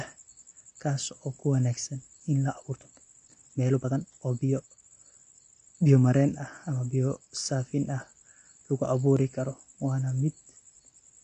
aah kaso kuwangsan ini la abuurtoh, meelaha bathan oo biyaha mareen aah iyo saafin aah lagu abuurikaroh, Wana mid